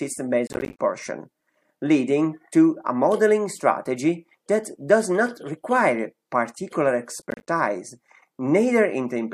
masonry portion, leading to a modeling strategy that does not require particular expertise, neither in the